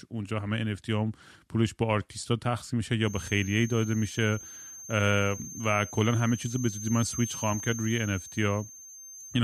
اونجا همه NFT هم پولش با آرتیستا تقسیم میشه یا به خیریه داده میشه و کلا همه چیز به زودی من سویچ خواهم کرد روی NFT ها اینا